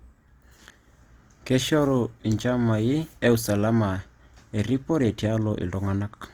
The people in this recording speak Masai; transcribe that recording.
Keshoru inchamai e usalama erripore tialo iltung'anak